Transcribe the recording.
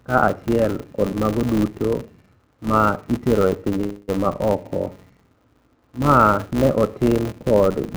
ka achiel kod mago duto ma itero e pinje maoko. Ma ne otim kod